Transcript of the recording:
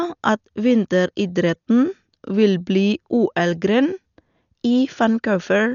at vinteridretten vil bli OL-gren i Vancouver